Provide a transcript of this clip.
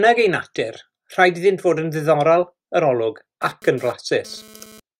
bynnag eu natur rhaid iddynt fod yn ddiddorol yr olwg ac yn flasus.